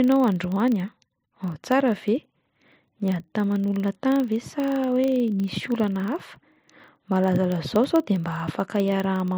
ianao androany, ao tsara ve? Niady taman'olona tany ve sa hoe nisy olana hafa? Mba lazalazao sao de mba afaka hiaraha-mamaha